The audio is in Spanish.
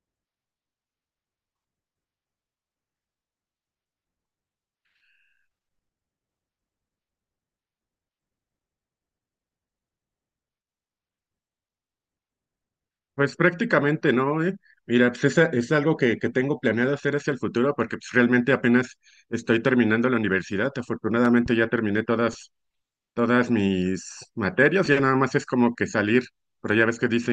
Pues prácticamente, ¿no? eh? Mira, pues esa- es, algo que, que tengo planeado hacer hacia el futuro porque pues, realmente apenas estoy terminando la universidad. Afortunadamente ya terminé todas todas mis materias, ya nada más es como que salir, pero ya ves que dicen